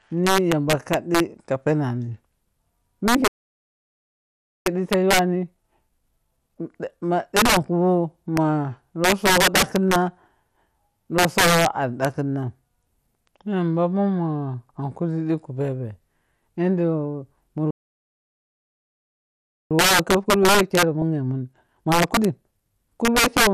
ne yamba ka dai deka penani meke dita wuwani ma uleku ma rotsogo dakhina rofsogho ari dakhinam yamba munmun hakuri di kupabbe yanda wo mun wou ker fado wo khere manemun mari kydim kurbe ke